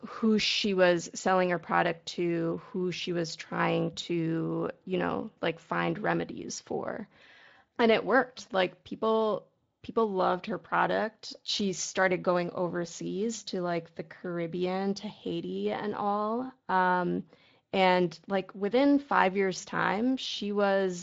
who she was selling her product to, who she was trying to, you know, like find remedies for. And it worked. Like people people loved her product. She started going overseas to like the Caribbean, to Haiti, and all. Um, and like within five years' time, she was